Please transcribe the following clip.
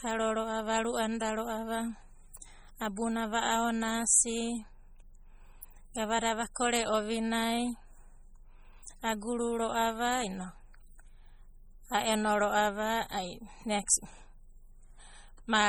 akaro ro'ava, abuna va'aonasi gavada vakore ovinai, aguru aguru ro'ava inoku a'enoro'ava ai neks,